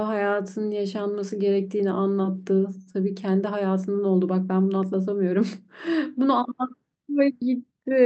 hayatın yaşanması gerektiğini anlattı. Tabii kendi hayatının oldu. Bak ben bunu atlatamıyorum. Bunu anlatma gitti.